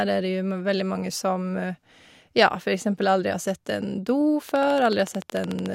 er det jo me veldig mange som, ja, for eksempel aldri har sett en do før, aldri har sett en